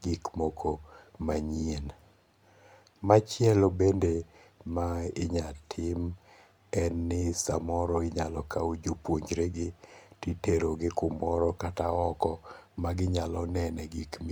gik moko manyien. Machielo bende ma inya tim en ni samoro inyal kaw jo puonjregi to iterogi kumoro kata oko ma ginyalo neno e gik ma